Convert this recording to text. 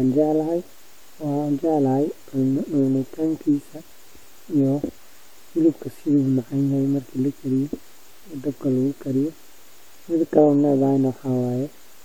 wanjeclahay cunitankisa marki lakariyo dabka lagu kariyo marka kalana waxan